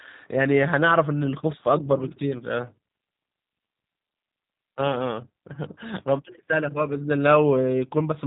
يعني هنعرف ان الخوف اكبر بكتير آه. اه اه ربنا يسهل يا اخويا باذن الله ويكون بس